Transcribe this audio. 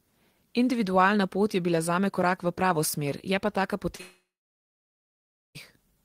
Individualna pot je bila zame korak v pravo smer, je pa taka poteza